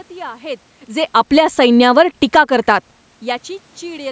आहेत जे आपल्या सैन्यावर टीका करतात याची चीड